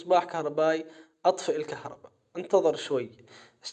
مصباح كهربائي اطفئ الكهرباء انتظر شوي